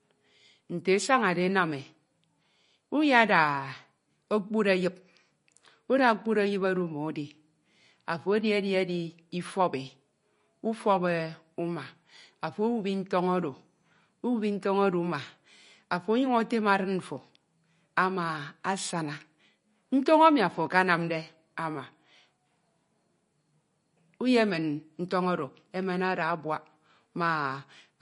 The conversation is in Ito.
Nte esañade enam e, uyeda okpud eyip, uda okpud eyip oro uma udi, afo edi edidifọp e ufọp e uma afo owubi ntọñ oro, uwubi ntọñ oro uma, afo ọnyuñ etem adin mfo ama asana, ntọñ emi afo akanamde ama, uyemen ntọñ oro emen ada abuak ma